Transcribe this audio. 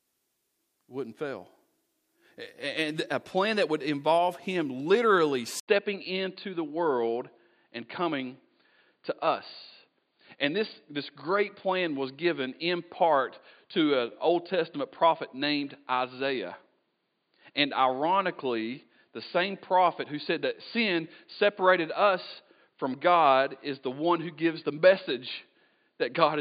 wouldn't fail. And a plan that would involve him literally stepping into the world and coming to us. And this, this great plan was given in part to an Old Testament prophet named Isaiah. And ironically, the same prophet who said that sin separated us from God is the one who gives the message that God